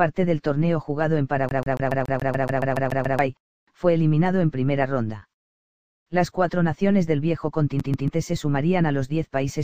parte del torneo jugado en Paraguay, fue eliminado en primera ronda. Las cuatro naciones del viejo continente se sumarían a los diez países